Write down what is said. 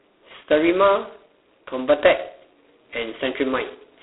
Sterimar Convatec and Cetrimide